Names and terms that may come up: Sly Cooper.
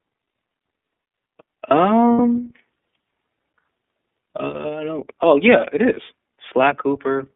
Um, uh, I don't. Oh, yeah, it is. Sly Cooper.